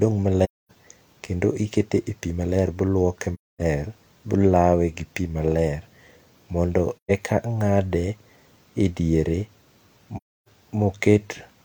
odong' maler, kendo ikete e pii maler, bluoke maler, blawe gi pii maler mondo eka ng'ade e diere, moket